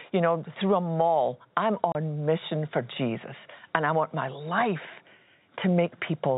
you know, through a mall, I'm on mission for Jesus. And I want my life to make people